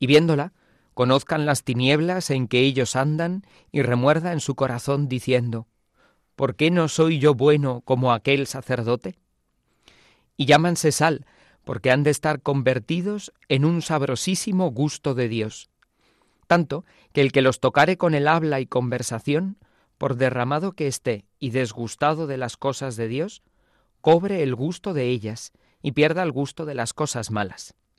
Y viéndola, conozcan las tinieblas en que ellos andan y remuerda en su corazón diciendo, ¿por qué no soy yo bueno como aquel sacerdote? Y llámanse sal, porque han de estar convertidos en un sabrosísimo gusto de Dios, tanto que el que los tocare con el habla y conversación, por derramado que esté y desgustado de las cosas de Dios, cobre el gusto de ellas y pierda el gusto de las cosas malas.